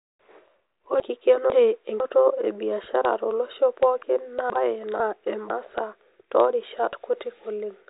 Ore enkikenoto e biashara tolosho pookin naa embaye naasa toorishat kuti oleng'.